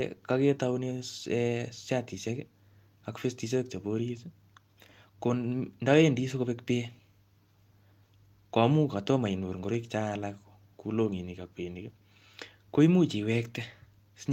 kaketaune shatishek ak vestishek chebo orit, ko ndawendi sikobek beek, ko imuch katomo inur ngoroik cho alak kou longinik ak kweinik, koimuch iwektee,